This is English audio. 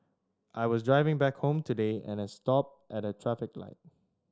I was driving back home today and had stopped at a traffic light